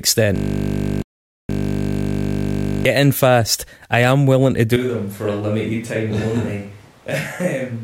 extent. get in fast. I am willing to do them for a limited time only. um,